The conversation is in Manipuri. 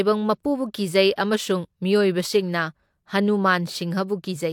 ꯇꯥꯏꯕꯪ ꯃꯄꯨꯕꯨ ꯀꯤꯖꯩ ꯑꯃꯁꯨꯡ ꯃꯤꯑꯣꯏꯕꯁꯤꯡꯅ ꯍꯅꯨꯃꯥꯟ ꯁꯤꯡꯍꯕꯨ ꯀꯤꯖꯩ꯫